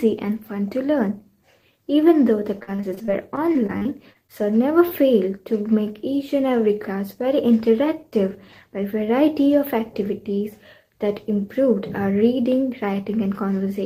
and fun to learn. Even though the classes were online, sir never failed to make each and every class very interactive by variety of activities that improved our reading, writing and conversation